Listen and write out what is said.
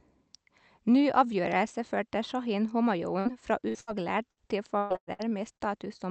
Ny avgjørelse førte Shahin Homayoun fra ufaglært til faglærer med status